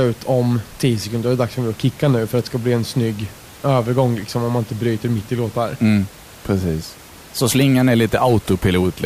slut om 10 sekunder. Då är det dags för mig att kicka nu för att det ska bli en snygg övergång liksom, om man inte bryter mitt i låtar. Mm, precis. Så slingan är lite autopilot